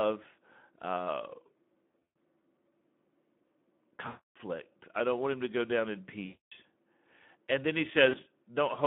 of uh, conflict. I don't want him to go down in peace. And then he says, Don't